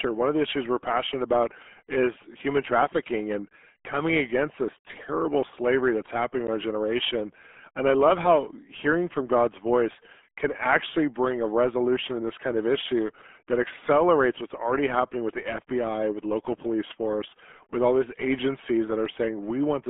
One of the issues we're passionate about is human trafficking and coming against this terrible slavery that's happening in our generation. And I love how hearing from God's voice can actually bring a resolution in this kind of issue that accelerates what's already happening with the FBI, with local police force, with all these agencies that are saying, we want